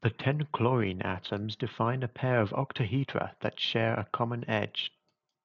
The ten chlorine atoms define a pair of octahedra that share a common edge.